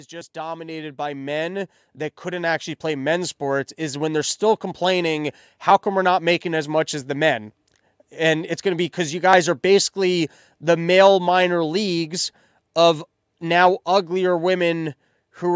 just dominated by men that couldn't actually play men's sports is when they're still complaining, how come we're not making as much as the men? And it's going to be because you guys are basically the male minor leagues of now uglier women who